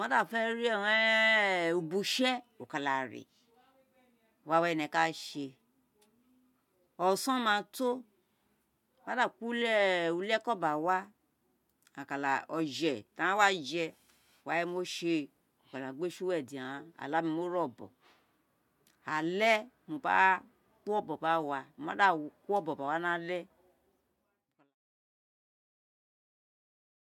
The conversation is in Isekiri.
de̱fe̱ ré ubuse̱ o ka da ré, wa wé ene ka se̱, o̱son ma to, a ma da kun uli eko gba wa, a ka da a ka da o̱je̱ ti a wa je̱ wa wé mo séè, aka da gbéè su we̱ tin aghan oláà mi mo ré o̱bo̱n ale̱ mo kuri o̱bo̱n gha wa, mo da kuri obon gba wa ni ale mo kada se oje ti éè